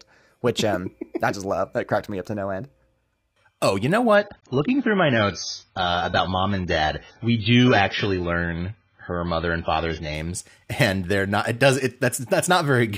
which um, I just love. That cracked me up to no end. Oh, you know what? Looking through my notes uh, about mom and dad, we do actually learn her mother and father's names, and they're not. It does. It that's that's not very